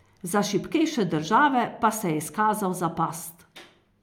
Za šibkejše države pa se je izkazal za past.